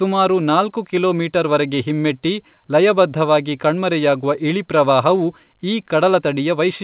ಸುಮಾರು ನಾಲ್ಕು ಕಿಲೋಮೀಟರ್ವರೆಗೆ ಹಿಮ್ಮೆಟ್ಟಿ, ಲಯಬದ್ಧವಾಗಿ ಕಣ್ಮರೆಯಾಗುವ ಇಳಿಪ್ರವಾಹವು ಈ ಕಡಲತಡಿಯ